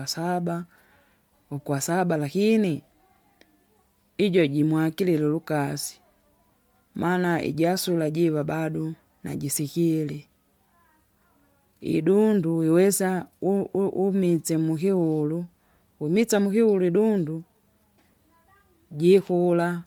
wasaba, wakwasaba lakini? ijo jimwakilila ulukasi, maana ijasula jiva bado najisikiele. Idundu wiwesa wu- wu- wumitse mukiulu, kumitsa mukiulu idundu, jikula